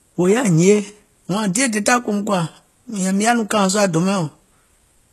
wò yaȧ hinie, wȧȧŋ diè, dèda kòòùm kɔ̀ȧ? Mìȧŋ mìŋ nɔŋ kààìŋ sùȧ dòmaȧŋ,